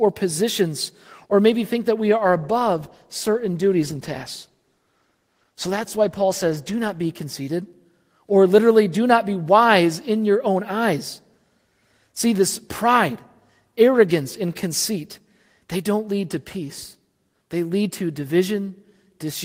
or positions, or maybe think that we are above certain duties and tasks. So that's why Paul says, do not be conceited, or literally, do not be wise in your own eyes. See, this pride, arrogance, and conceit, they don't lead to peace they lead to division,